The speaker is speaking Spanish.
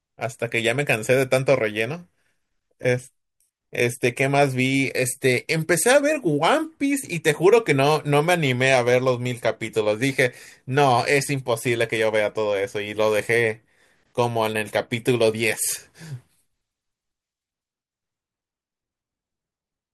hasta que ya me cansé de tanto relleno. Es- este, ¿qué más vi? Este, empecé a ver One Piece y te juro que no, no me animé a ver los mil capítulos. Dije, no, es imposible que yo vea todo eso y lo dejé como en el capítulo diez